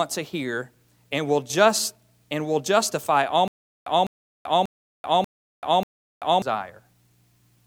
to hear and will just and will justify almost desire.